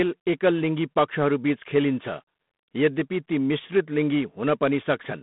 एकल लिङ्गी पक्षहरू बिच खेलिन्छ, यद्यपि ती मिश्रित लिङ्गी हुन पनि सक्छन्।